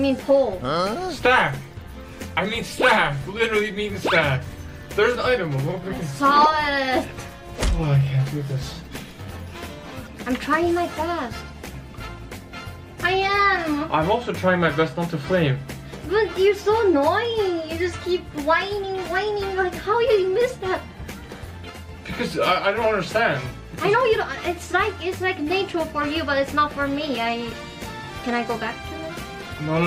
mean pull. Huh? Stack. I mean stack. Literally mean stack. There's an item. I saw it. Oh, I can't do this. I'm trying my best. I am. I'm also trying my best not to flame. But you're so annoying. You just keep whining, whining. Like, how you missed that? Because I, I don't understand. I know you don't. It's like it's like natural for you, but it's not for me. I can I go back to it? No, no,